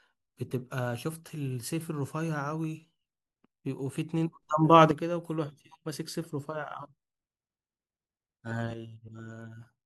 بتبقى شفت السيف الرفيع أوي بيبقوا في اتنين قدام بعض كده وكل واحد فيهم ماسك صفر وفرق ايوه